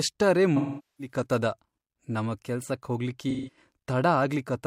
ಎಷ್ಟರೇ ಹೊಡಿಲಿಕತ್ತದ ನಮಗ್ ಕೆಲ್ಸಕ್ಕ ಹೋಗ್ಲಿಕ್ಕಿ ತಡಾ ಆಗ್ಲಿಕತ್ತದ.